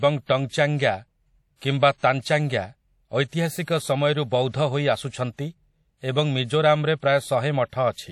ଏବଂ ଟଙ୍ଗଚାଙ୍ଗ୍ୟା କିମ୍ବା ତାନଚାଙ୍ଗ୍ୟା ଐତିହାସିକ ସମୟରୁ ବୌଦ୍ଧ ହୋଇ ଆସୁଛନ୍ତି ଏବଂ ମିଜୋରାମରେ ପ୍ରାୟ ଶହେ ମଠ ଅଛି